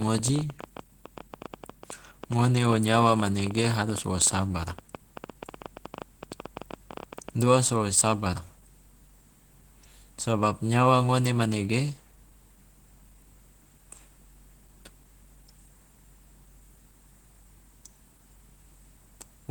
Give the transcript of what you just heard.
ngoji, ngone o nyawa manege harus wo sabar, doa so o sabar? Sabab nyawa ngone manege